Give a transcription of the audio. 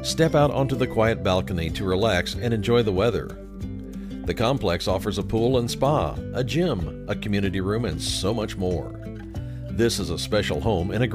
Step out onto the quiet balcony to relax and enjoy the weather. The complex offers a pool and spa, a gym, a community room, and so much more. This is a special home in a